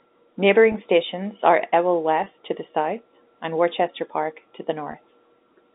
Neighbouring stations are Ewell West to the south and Worcester Park to the north.